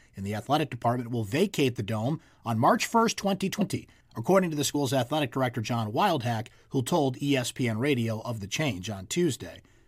and the athletic department will vacate the dome on March 1, 2020, according to the school's athletic director John Wildhack, who told ESPN Radio of the change on Tuesday.